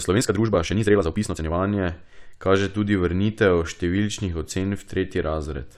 slovenska družba še ni zrela za opisno ocenjevanje, kaže tudi vrnitev številčnih ocen v tretji razred.